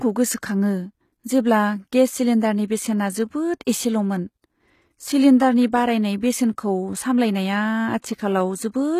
गोसोखाङो जेब्ला गेस सिलिन्डारनि बेसेना जोबोद इसेल'मोन। सिलिन्डारनि बारायनाय बेसेनखौ सामलायनाया आथिखालाव जोबोद